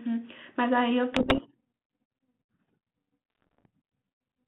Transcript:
Uhum. Mas aí eu tô bem.